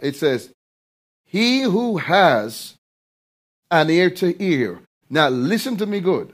It says, He who has an ear to ear. Now, listen to me good.